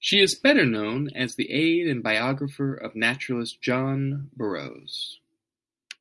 She is better known as the aid and biographer of naturalist John Burroughs.